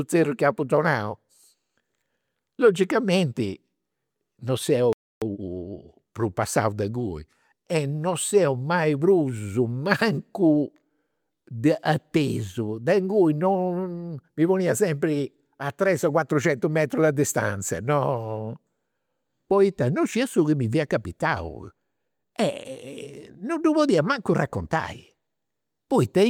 zerrius chi apu donau. Logicamenti non seu prus passau de inguni e non seu mai prus, mancu de atesu, de, non. Mi ponia sempri a tres cuatrucentus metrus de distanza, no. Poita non scidia cussu chi mi fia capitau, non ddu podia mancu raccontai, poita